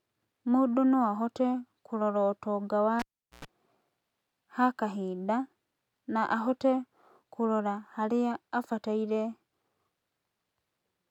mũndũ no ahote kũrora ũtonga wake ha kahinda na ahote kũrora harĩa abataire